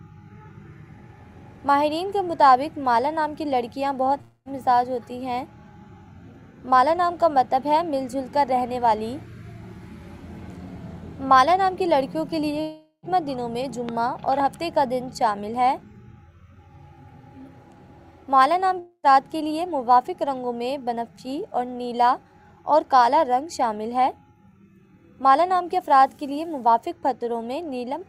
माहरीन के मुताबिक माला नाम की लड़कियां बहुत मिजाज होती हैं माला नाम का मतलब है मिलजुल कर रहने वाली माला नाम की लड़कियों के लिए खुशकिस्मत दिनों में जुम्मा और हफ्ते का दिन शामिल है माला नाम अफराद के लिए मुवाफिक रंगों में बनफी और नीला और काला रंग शामिल है माला नाम के अफराद के लिए मुवाफिक पत्थरों में नीलम